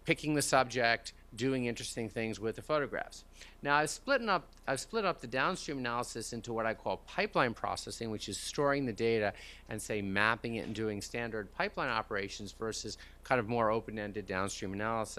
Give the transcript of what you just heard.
picking the subject, doing interesting things with the photographs. Now I've split up I've split up the downstream analysis into what I call pipeline processing, which is storing the data and say mapping it and doing standard pipeline operations versus kind of more open-ended downstream analysis.